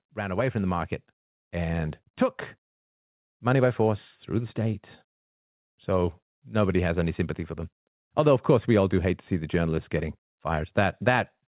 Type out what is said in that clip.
ran away from the market, and took money by force through the state. So nobody has any sympathy for them. Although, of course, we all do hate to see the journalists getting fired. That, that,